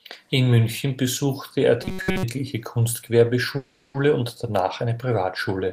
In München besuchte er die Königliche Kunstgewerbeschule und danach eine Privatschule.